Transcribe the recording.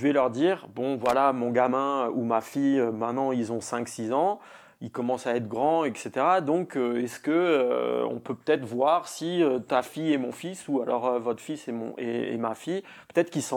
vais leur dire bon voilà mon gamin euh, ou ma fille maintenant ils ont 5 6 ans ils commencent à être grands, etc. Donc, est-ce que on peut peut-être voir si ta fille et mon fils, ou alors votre fils et mon et ma fille, peut-être qu'ils